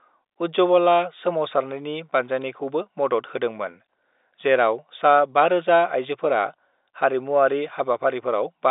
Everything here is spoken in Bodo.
आव उज्जवला सोमावसारनायनि बानजायनायखौबो मदद होदोंमोन, जेराव सा-5000 आइजोफोरा हारिमुआरि हाबाफारिफोराव